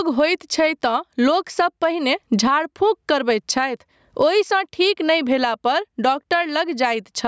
होइत छै तँ लोकसब पहिने झाड़फूँक करबैत छथि, ओहिसँ ठीक नहि भेला पर डॉक्टर लग जाइत